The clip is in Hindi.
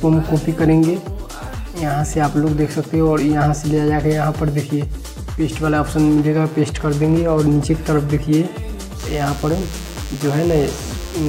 हम कॉपी करेंगे यहाँ से आप लोग देख सकते हो और यहाँ से ले जाकर यहाँ पर देखिए पेस्ट वाला ऑप्शन मिलेगा पेस्ट कर देंगे और नीचे की तरफ देखिए यहाँ पर जो है ना